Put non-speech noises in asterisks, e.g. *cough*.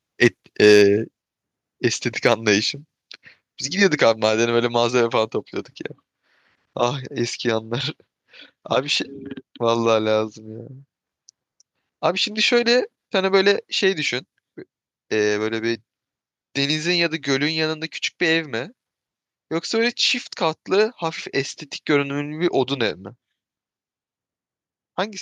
Et, estetik anlayışım. Biz gidiyorduk abi madene böyle malzeme falan topluyorduk ya. Ah eski anlar. *laughs* Abi şey vallahi lazım ya. Abi şimdi şöyle sana böyle şey düşün. Ee, böyle bir denizin ya da gölün yanında küçük bir ev mi? Yoksa böyle çift katlı hafif estetik görünümlü bir odun ev mi? Hangisini